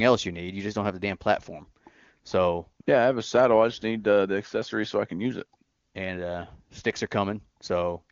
else you need. You just don't have the damn platform. So yeah, I have a saddle. I just need uh, the accessory so I can use it. And uh, sticks are coming. So